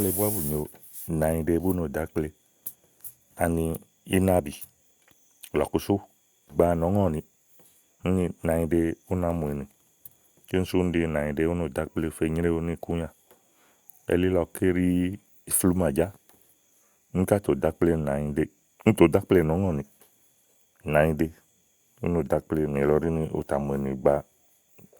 le búá bù nyo nànyiɖe bú no ɖò ákple ani ínàbì lɔ̀ku sú, gbàa nɔ̀ɔ́ŋɔniì. úni nànyiɖe ú na mù ènì. kíni sú úni ɖi nànyiɖe ú no ɖò ákple fe nyréwu níìkúnyà. Elílɔké ɖí ìflúmàjá úni ká toò ɖò akple nànyiɖeè, úni tò ɖò ákple nɔ̀ɔ́ŋɔ̀niì nànyiɖe úno ɖò ákple nìlɔ ɖì ni ù tà mù ènì gbàa